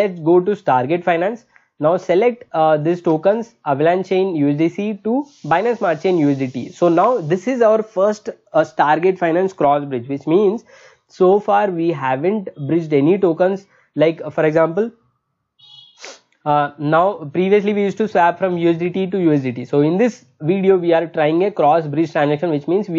let's go to stargate finance now select uh, this tokens avalanche chain usdc to binance smart chain usdt so now this is our first uh, stargate finance cross bridge which means so far we haven't bridged any tokens like uh, for example uh, now previously we used to swap from USDT to USDT so in this video we are trying a cross bridge transaction which means we